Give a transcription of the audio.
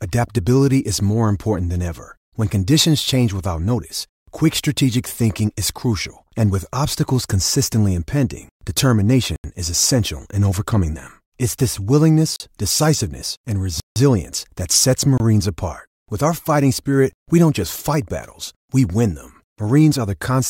adaptability is more important than ever. When conditions change without notice, Quick strategic thinking is crucial, and with obstacles consistently impending, determination is essential in overcoming them. It's this willingness, decisiveness, and resilience that sets Marines apart. With our fighting spirit, we don't just fight battles, we win them. Marines are the constant